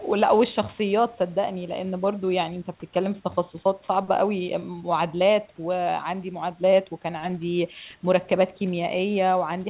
ولا والشخصيات صدقني لان برضو يعني انت بتتكلم في تخصصات صعبه قوي معادلات وعندي معادلات وكان عندي مركبات كيميائيه وعندي